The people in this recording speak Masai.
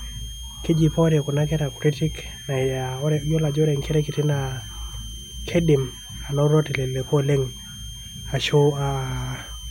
keji paa ore kuna keraa kutitik, iyiolo ajo ore enkerai kiti naa kidim anoto, teleleko oleng ashu